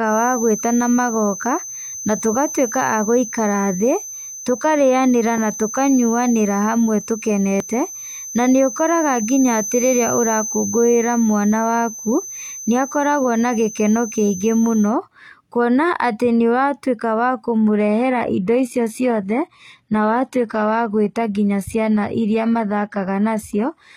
wa gwĩta namagoka, na tũgatuĩka a gũikara thĩ, tũkarĩanĩra na tũkanyuanĩra hamwe tũkenete, na nĩ ũkoraga nginya atĩ rĩrĩa ũrakũngũĩra mwana waku, nĩakoragwo na gĩkeno kĩingĩ mũno, kuona atĩ nĩwatuĩka wa kũmũrehera indo icio ciothe, na wa tuĩka wa gwĩta nginya ciana iria mathakaga nacio,